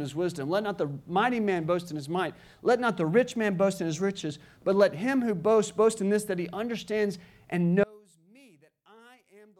his wisdom, let not the mighty man boast in his might, let not the rich man boast in his riches, but let him who boasts boast in this that he understands and knows me, that I am the